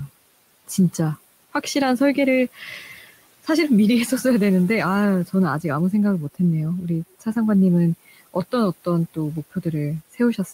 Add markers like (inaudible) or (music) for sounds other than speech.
진짜 확실한 설계를 사실은 미리 (laughs) 했었어야 되는데 아 저는 아직 아무 생각을 못했네요. 우리 차상관님은 어떤 어떤 또 목표들을 세우셨을지